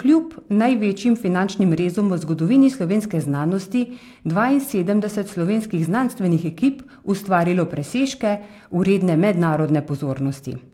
kljub največjim finančnim rezom v zgodovini slovenske znanosti dvainsedemdeset slovenskih znanstvenih ekip ustvarilo presežke, vredne mednarodne pozornosti.